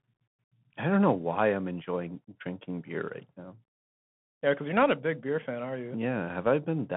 I don't know why I'm enjoying drinking beer right now. Yeah, because you're not a big beer fan, are you? Yeah. Have I been